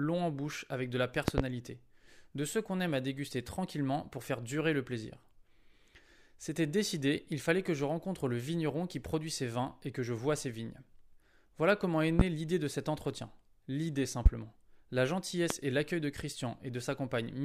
longs en bouche avec de la personnalité. De ceux qu'on aime à déguster tranquillement pour faire durer le plaisir. C'était décidé, il fallait que je rencontre le vigneron qui produit ces vins et que je vois ses vignes. Voilà comment est née l'idée de cet entretien. L'idée simplement. La gentillesse et l'accueil de Christian et de sa compagne